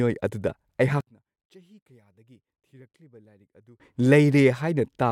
ꯃꯤꯑꯣꯏ ꯑꯗꯨꯗ ꯑꯩꯍꯥꯛꯅ ꯆꯍꯤ ꯀꯌꯥꯗꯒꯤ ꯊꯤꯔꯛꯂꯤꯕ ꯂꯥꯏꯔꯤꯛ ꯑꯗꯨ ꯂꯩꯔꯦ ꯍꯥꯏꯅ